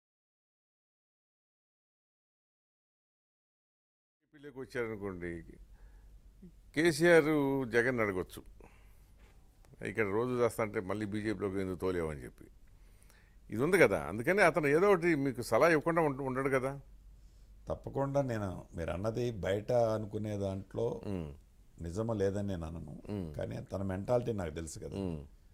వాడిని కాంగ్రెస్ పంపించామేంటని సరే ఇటు బీజేపీలోకి వచ్చారనుకోండి కేసీఆర్ జగన్ అడగొచ్చు ఇక్కడ రోజు చేస్తానంటే మళ్ళీ బీజేపీలోకి ఎందుకు తోలేవని చెప్పి ఇది ఉంది కదా అందుకని అతను ఏదో ఒకటి మీకు సలహా ఇవ్వకుండా ఉండడు కదా తప్పకుండా నేను మీరు అన్నది బయట అనుకునే దాంట్లో నిజమో లేదని నేను అనను కానీ తన మెంటాలిటీ నాకు తెలుసు కదా